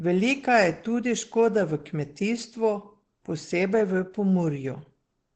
Velika je tudi škoda v kmetijstvu, posebej v Pomurju.